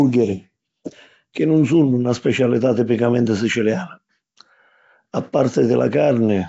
l'ambùrgheri chi nun sunnu na specialità tipicamenti siciliana. A parti di la carni,